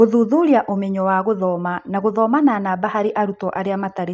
Gũthuthuria ũmenyo wa gũthoma na gũthoma na namba harĩ arutwo arĩa matarĩ